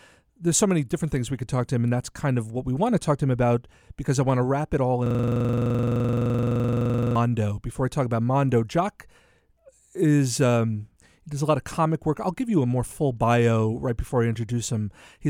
there's so many different things we could talk to him, and that's kind of what we want to talk to him about because I want to wrap it all Mondo. Before I talk about Mondo, Jock is um, there's a lot of comic work. I'll give you a more full bio right before I introduce him. He's